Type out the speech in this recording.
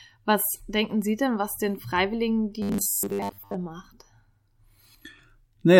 was denken Sie denn, was den Freiwilligendienst so wertvoll macht? Naja,